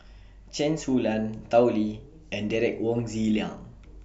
Chen Su Lan Tao Li and Derek Wong Zi Liang